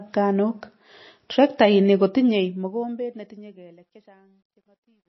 nganuk, traktaini kotinye mokombet netinye kelek chechang che ngatipen,